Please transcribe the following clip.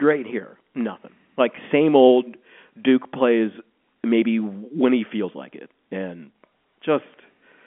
great here nothing like same old Duke plays maybe when he feels like it and just